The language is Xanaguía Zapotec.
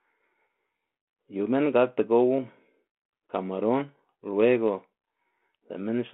yu minn gakda gow kamaron luego lë' minn